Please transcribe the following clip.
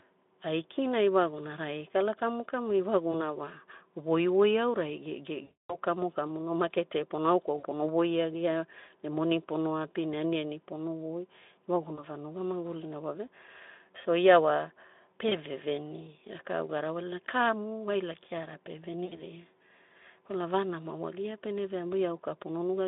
aikina iwagunara ai gekala kamukamuna, iwaguna wa voivoi aurai gege kamukamuna wa maketiai pono ao au pono voiagia ne moni pono api ne aniani pono voi, iwaguna vanuga magulina waveaina. So ia wa pe veveni rakau garawalina, kamu, waila kia'ara pe veniria kwalana vanama wagia pene veamai oi au ka pono